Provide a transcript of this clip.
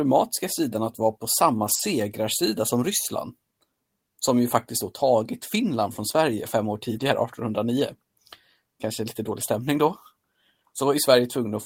problematiska sidan att vara på samma segrarsida som Ryssland, som ju faktiskt då tagit Finland från Sverige fem år tidigare, 1809. Kanske lite dålig stämning då. Så var ju Sverige tvungna att